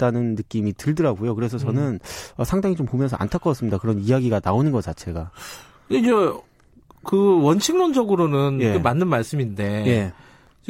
있다는 느낌이 들더라고요. 그래서 저는 음. 어, 상당히 좀 보면서 안타까웠습니다. 그런 이야기가 나오는 것 자체가. 이제 그 원칙론적으로는 예. 그 맞는 말씀인데